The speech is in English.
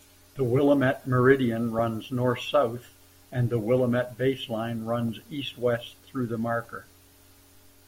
The Willamette meridian runs north-south, and the Willamette baseline runs east-west through the marker.